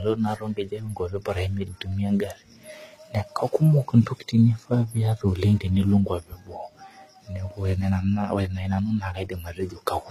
mintumia engari kakumok ntokitin naifaa piata tenilo nkwapi eboo ore nanu na kaidim atejo kakumok